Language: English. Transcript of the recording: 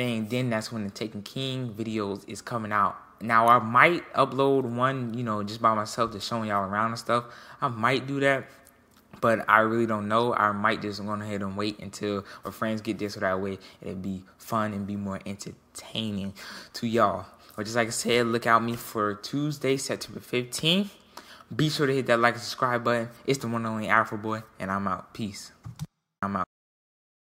then that's when the Taken King videos is coming out. Now I might upload one, you know, just by myself, just showing y'all around and stuff. I might do that but I really don't know. I might just go ahead and wait until my friends get this so that way it would be fun and be more entertaining to y'all. Or just like I said, look out me for Tuesday, September 15th. Be sure to hit that like and subscribe button. It's the one and only Afro Boy, and I'm out. Peace.